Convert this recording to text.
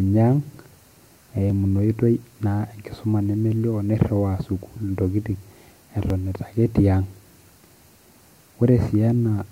ninye ang eimu ina oitoi naa enkisuma nemelio nirriwaa sukuul intokiting etonita ake tiang ore sii ena